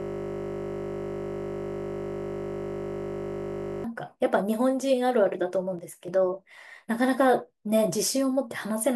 んか、やっぱ日本人あるあるだと思うんですけど、なかなかね、自信を持って話せ